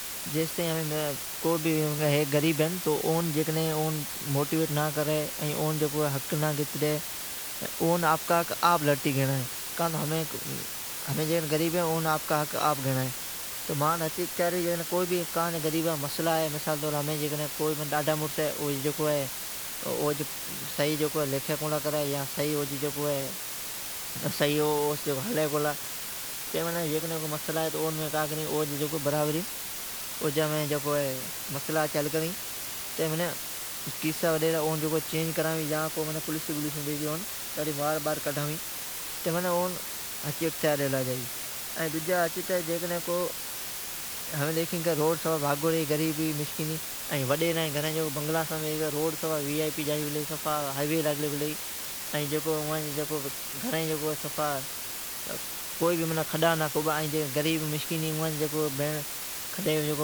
جیستائین ھیک کو بھی غریب ھین تو اون جیکڈھن اون موٹیویٹ نا کرا اون جکو حق نا گیتی ڈی اون آپکا آپ لڑتی گیڑان ہے۔ ھمین جکو غریب ہے، اون حق آپہ گیڑان ہے۔ کانجی غریبا جا مسلا ہے۔ مثالطور کوئی بہڈاڈھا مڑس ہے، او جی لیکھی صحیح کولی کری۔ ائین او سون صحیح ھلی کونی لا۔ او جی برابریم جکو مسلا ھچ حل کری کیسا وڈیرا اون چینج کراوین پولیسین ڈیتی ڈاڈھی مار کڈھاوین۔ روڈ جکو بھاجوڑا ہے، ائین وڈیران جی بنگلان سامین جائی اوی وی آء پی ھی، ائین سفا ھاء وئی لاگلی پلی ھی۔ اوان جی گھرین نکو کھڈا نکو کھبا۔ غریب مسکین ھی جکو،